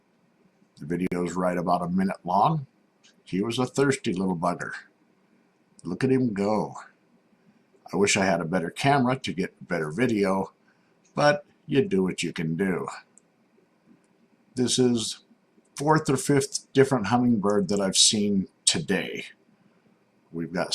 The video is right about a minute long. He was a thirsty little bugger. Look at him go. I wish I had a better camera to get better video, but you do what you can do. This is fourth or fifth different hummingbird that I've seen today. We've got